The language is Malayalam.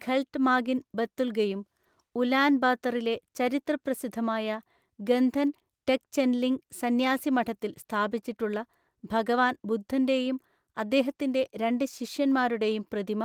ഖല്ട്ട്മാഗിന് ബത്തുല്ഗയും, ഉലാന് ബാത്തറിലെ ചരിത്ര പ്രസിദ്ധമായ, ഗന്ധന് ടെഗ്ചെന്ലിംഗ് സന്യാസി മഠത്തിൽ സ്ഥാപിച്ചിട്ടുള്ള ഭഗവാന് ബുദ്ധന്റെയും, അദ്ദേഹത്തിന്റെ രണ്ട് ശിഷ്യന്മാരുടെയും പ്രതിമ